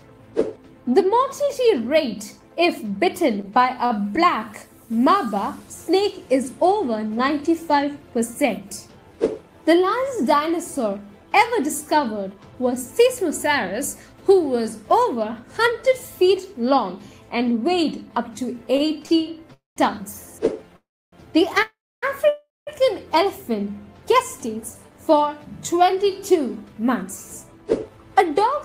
The mortality rate if bitten by a black Mamba, snake is over 95%. The largest dinosaur ever discovered was Seismosaurus who was over 100 feet long and weighed up to 80 tons. The African elephant gestates for 22 months. A dog's